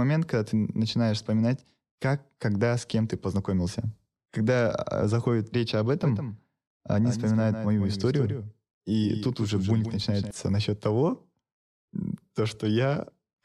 момент, когда ты начинаешь вспоминать, как, когда, с кем ты познакомился. Когда а, заходит речь об этом, они вспоминают мою историю, и тут уже бунт начинается насчет того, то, что я